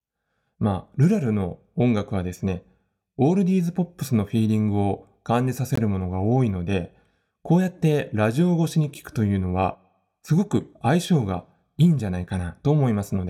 まあ、ルラルの音楽はですね、オールディーズポップスのフィーリングを感じさせるものが多いので、こうやってラジオ越しに聞くというのは、すごく相性がいいんじゃないかなと思いますの